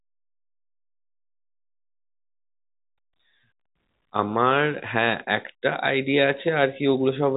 আমার হ্যাঁ একটা আইডিয়া আছে আর কি ওগুলো সব